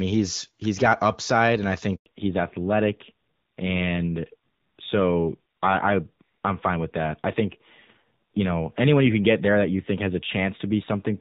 mean, he's he's got upside, and I think he's athletic, and so I, I I'm fine with that. I think you know, anyone you can get there that you think has a chance to be something